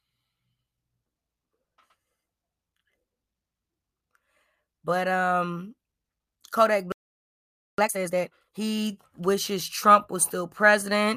But um, Kodak Black says that he wishes Trump was still president.